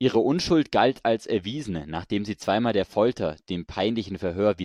Ihre Unschuld galt als erwiesen, nachdem sie zweimal der Folter, dem "peinlichen Verhör",